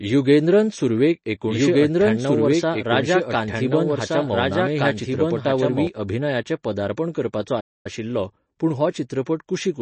युगेन्द्रन सुरवेक एकुणशे अठ्ठ्याणव वर्सा राजा कांथीबन हाच्या मौनामे ह्या चित्रपटा वरवीं अभिनयाचें पदार्पण करपाचो आशिल्लो, पूण हो चित्रपट कुशीक